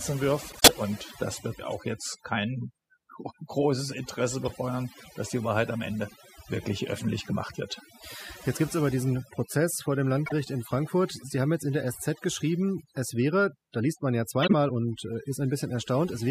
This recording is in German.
wirft und das wird auch jetzt kein großes Interesse befeuern, dass die Wahrheit am Ende wirklich öffentlich gemacht wird. Jetzt gibt es aber diesen Prozess vor dem Landgericht in Frankfurt. Sie haben jetzt in der SZ geschrieben, es wäre, da liest man ja zweimal und äh, ist ein bisschen erstaunt, es